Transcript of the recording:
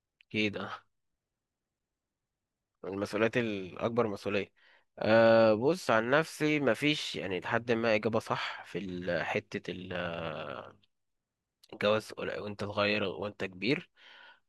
اكيد اه المسؤوليات الاكبر مسؤولية أه بص عن نفسي مفيش يعني لحد ما اجابة صح في ال- حتة ال- آه، الجواز ولا- وانت صغير وانت كبير